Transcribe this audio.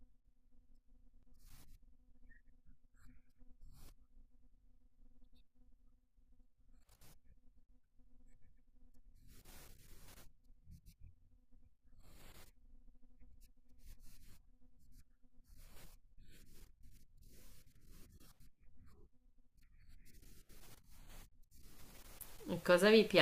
Cosa vi